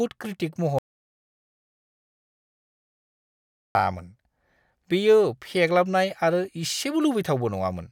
Food critic महरै थावथारामोन! बेयो फेग्लाबनाय आरो इसेबो लुबैथावबो नङामोन!